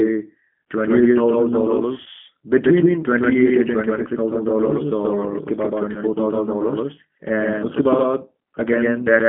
the $28,000 between 28 and $26,000 or uske baad $24,000 and uske baad again back